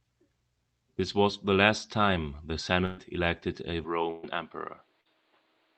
This was the last time the Senate elected a Roman Emperor.